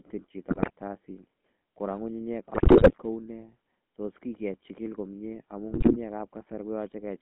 kotil chito kartasit, kora ng'ung'unyek ap yot ko u ne? Tos kikechikil komye? Amu ng'ung'unyek ap kasari ko yache kechikil